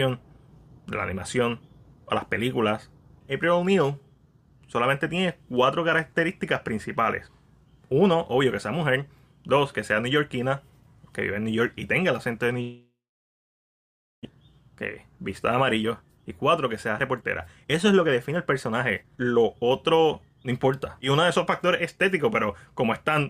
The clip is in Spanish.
de la animación a las películas. April O'Neil solamente tiene cuatro características principales. Uno, obvio que sea mujer. Dos, que sea neoyorquina, que vive en New York y tenga el acento de New que vista de amarillo. Y cuatro, que sea reportera. Eso es lo que define el personaje. Lo otro no importa. Y uno de esos factores estéticos, pero como están